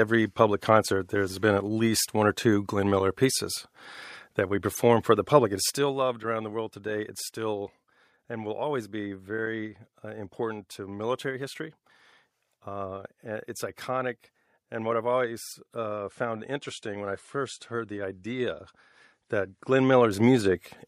every public concert, there's been at least one or two Glenn Miller pieces that we perform for the public. It's still loved around the world today. It's still and will always be very uh, important to military history. Uh, it's iconic. And what I've always uh, found interesting when I first heard the idea that Glenn Miller's music